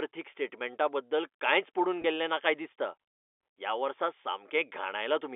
अर्थीक स्टेटमँटा बद्दल कांयच पडून गेल्लें ना काय दिसता. ह्या वर्सा सामकें घाणायलां तुमी.